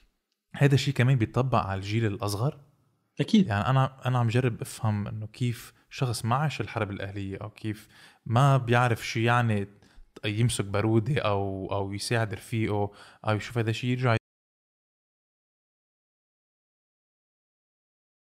هذا الشيء كمان بيطبق على الجيل الاصغر اكيد يعني انا انا عم جرب افهم انه كيف شخص ما عاش الحرب الاهليه او كيف ما بيعرف شو يعني يمسك باروده او او يساعد رفيقه او يشوف هذا الشيء يرجع بركي